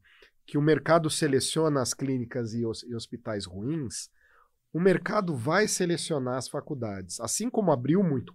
que o mercado seleciona as clínicas e, os, e hospitais ruins, o mercado vai selecionar as faculdades. Assim como abriu muito